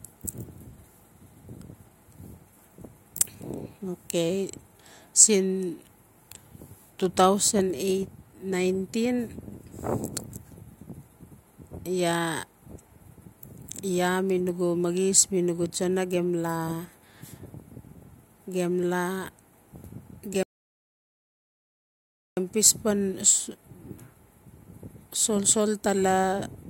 okay siin two thou eight nineteen iaa-iaa mi nugu maxia mi nugu tsona gem la gem la gem pis pan solsol tala